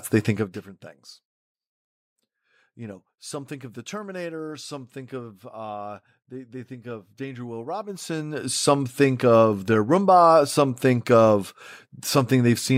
they think of different things. You know, some think of the Terminator, some think of uh they, they think of Danger Will Robinson, some think of their Roomba, some think of something they've seen